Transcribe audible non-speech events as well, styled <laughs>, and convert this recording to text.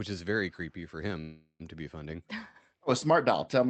which is very creepy for him to be funding. <laughs> Oh, a smart doll. Tell